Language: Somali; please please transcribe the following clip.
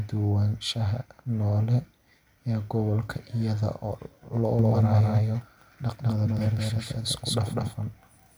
duwanaanshaha noole ee gobolka iyada oo loo marayo dhaqamada beerashada isku dhafan.